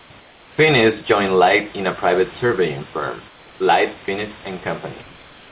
Finniss joined Light in a private surveying firm, "Light, Finniss and Co".